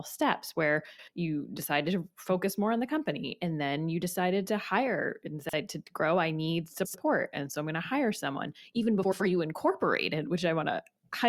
steps where you decided to focus more on the company and then you decided to hire and decide to grow. I need support. And so I'm going to hire someone even before you incorporated, which I want to